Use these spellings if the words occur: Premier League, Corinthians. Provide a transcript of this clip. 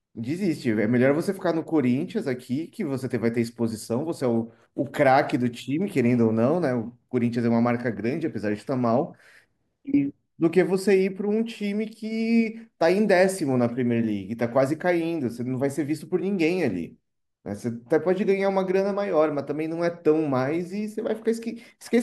desiste, é melhor você ficar no Corinthians aqui, que você te- vai ter exposição, você é o, o craque do time, querendo ou não, né? O Corinthians é uma marca grande, apesar de estar mal. do que você ir para um time que tá em décimo na Premier League, tá quase caindo, você não vai ser visto por ninguém ali. né? Você até pode ganhar uma grana maior, mas também não é tão mais e você vai ficar esque-